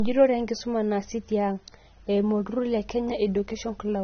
Enjurore e nkisuma naasi tiang' eimu olturrur le Kenya Education Cloud